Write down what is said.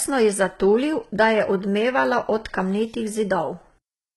je zatulil, da je odmevalo od kamnitih zidov.